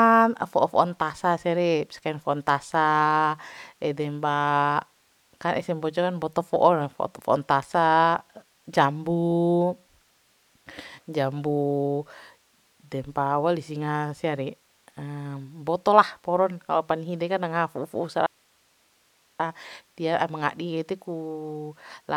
fo'o fo'o ntasa sia re kai fo'o ntasa ede ma kan ese mbojon fo'o fo'o ntasa jambu jambu dempa wali ngaha sia re mboto lah poron panihi dekan na ngaha fu'u fu'u sara sara tia aim ngadi ede ku la